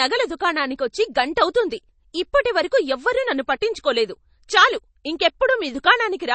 నగల దుకాణానికి వచ్చి గంటవుతోంది, ఇప్పటివరకు ఎవరూ నన్ను పట్టించుకోలేదు. చాలు, ఇంకెప్పుడూ మీ దుకాణానికి